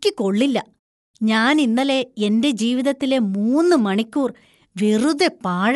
കൊള്ളില്ല. ഞാൻ ഇന്നലെ എന്‍റെ ജീവിതത്തിലെ മൂന്ന് മണിക്കൂർ വെറുതെ പാഴാക്കി.